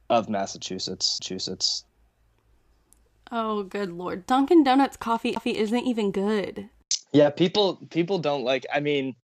of Massachusetts. Oh, good lord! Dunkin' Donuts coffee isn't even good. Yeah, people people don't like. I mean,